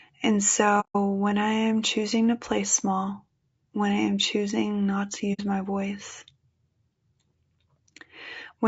And so when I am choosing to play small, when I am choosing not to use my voice, when